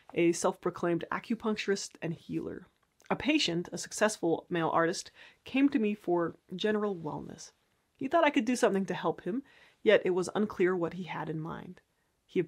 a self proclaimed acupuncturist and healer. A patient, a successful male artist, came to me for general wellness. He thought I could do something to help him, yet it was unclear what he had in mind. He